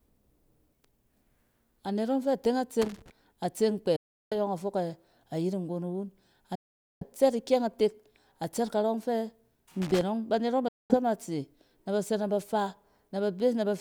Anet ͻng fɛ teng a tseng, kpɛ, ayͻng a fok ɛ, ayet nggon iwun. A tsɛt ikyɛng itek, atsɛt karͻng fɛ mben ͻng. Banet ͻng matse nɛ ba tsɛ na ba fa-nɛ ba bes nɛ ba